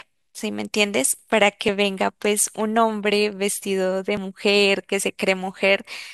¿Sí me entiendes? Para que venga pues un hombre vestido de mujer, que se cree mujer,